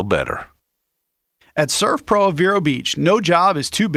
better. At ServPro of Vero Beach, no job is too